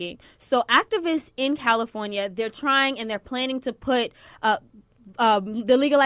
so activists in California, they're trying and they're planning to put. Uh, um, the